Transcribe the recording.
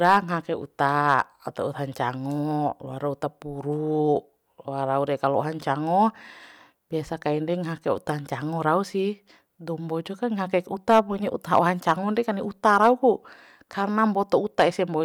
ngaha kai uta ato oha ncango wara uta puru wara loa rau re kalo oha ncango biasa kain re ngaha kai uta ncango rau sih dou mbojo kan kaha kaik uta ohan ncangon re kani uta rau ku karna mboto uta ese mbojo